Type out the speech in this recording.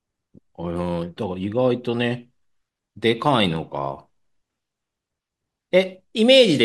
うん、だから意外とね、でかいのか。え、イメージで